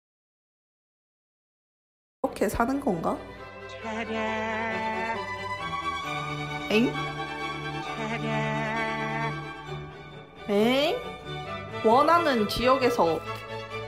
불쌍한 이렇게 사는 건가? 엥? 엥? 원하는 지역에서